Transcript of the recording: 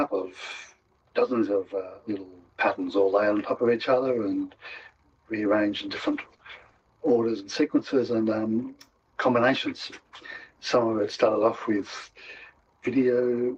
up of dozens of uh, little patterns all laid on top of each other and rearranged in different orders and sequences and um, combinations. Some of it started off with video